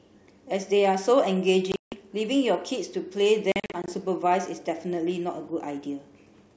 as they are so engaging leaving your kids to play them unsupervised is definitely not a good idea